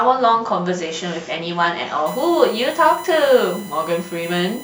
long conversation with anyone at all who would you talk to Morgan-Freeman